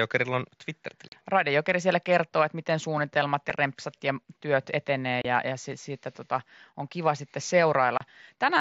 Radiokerilla on Twitter-tili. siellä kertoo, että miten suunnitelmat ja rempsat ja työt etenee ja, ja si, siitä tota, on kiva sitten seurailla. Tänään